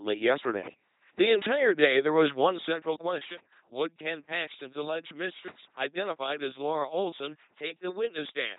late yesterday. The entire day, there was one central question Would Ken Paxton's alleged mistress, identified as Laura Olson, take the witness stand?